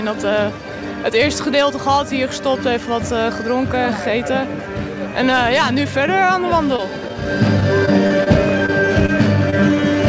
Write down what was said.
dat, eh, het eerste gedeelte gehad, hier gestopt, even wat eh, gedronken, gegeten. En eh, ja, nu verder aan de wandel.